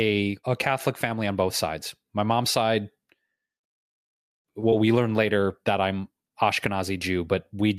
a, a Catholic family on both sides. My mom's side, well, we learned later that I'm Ashkenazi Jew, but we